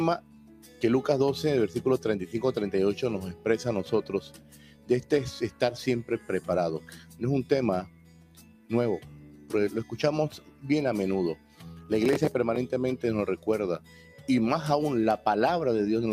tema que Lucas 12, versículo 35-38 nos expresa a nosotros, de este estar siempre preparado. No es un tema nuevo, lo escuchamos bien a menudo. La iglesia permanentemente nos recuerda y más aún la palabra de Dios nos